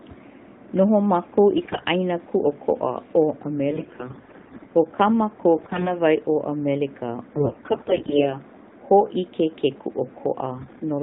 Noho mākou i ka ʻaina kuʻokoʻa o Amelika, o ka mākou kanawai o Amelika ua kapaʻia hōʻike ke kuʻokoʻa no